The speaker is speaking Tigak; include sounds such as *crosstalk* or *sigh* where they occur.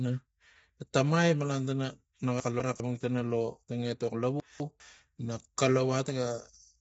ta tam ai malan tana naxara xalapang tana lo ta etok lavu na kalau at *hesitation* ga-